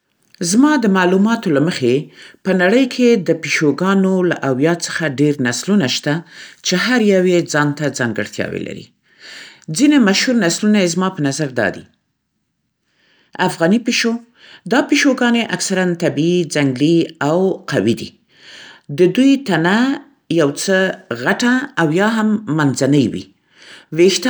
زما د معلوماتو له مخې په نړۍ کې د پیشوګانو له 70 څخه ډېر نسلونه شته، چې هر یو یې ځانته ځانګړتیاوې لري. ځینې مشهوره نسلونه زما په نظر دا دي: افغاني پیشو- دا پیشوګانې اکثراً طبیعي، ځنګلي‌ او قوي وي. د دوی تنه یو څه غټه او یا منځنۍ وي، ویښتان